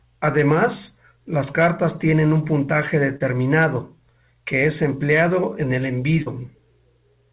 Además, las cartas tienen un puntaje determinado, que es empleado en el "envido".